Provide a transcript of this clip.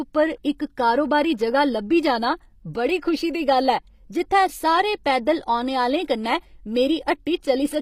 उप्पर इक कारोबारी जगह लब्भी जाना बड़ी खुशी दी गल्ल ऐ, जित्थै सारे पैदल औने आह्लें कन्नै मेरी हट्टी चली